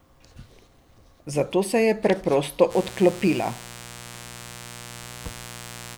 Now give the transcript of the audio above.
Zato se je preprosto odklopila.